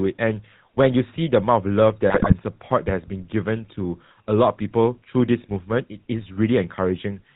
it. And when you see the amount of love there and support that has been given to a lot of people through this movement, it is really encouraging.